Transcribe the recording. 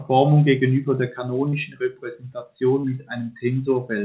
Verformung gegenüber der kanonischen Repräsentation mit einem Tensorfeld,